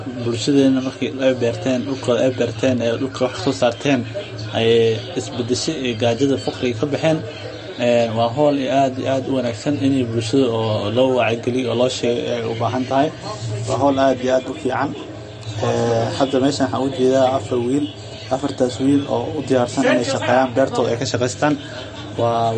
bulshadena marke berten dulkoda ee berten ee fuqriga kabaxen ee waa hol aad iyo aad u wanagsan ini bulshada lo wacya galiyo ayey u bahantahay oo loshego, hada meshan waxan ku arki haya afar wil afartas wil oo udiyar san in ee beertodha kashaqestan waa